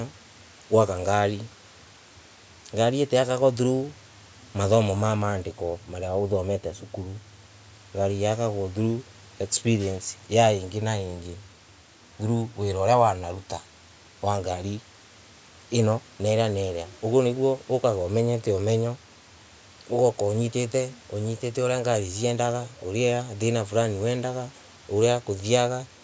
gwaka ngari, ngari itiakagwa through mathomo ma mandiko maria othomete sukuru ngari yakagwa through wira uria wanaruta ino na iria na iria uguo naguo ukagaumete menya ugoka onytate oria ngari ciendaga oria thina flani wendago oria kothiaga.